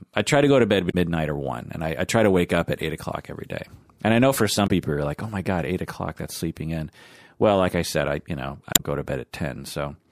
I try to go to bed midnight or one, and I, I, try to wake up at eight o'clock every day. And I know for some people, you're like, oh my god, eight o'clock, that's sleeping in. Well, like I said, I you know I go to bed at ten, so.